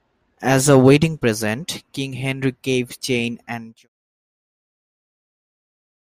As a wedding present, King Henry gave Jane and George Grimston Manor in Norfolk.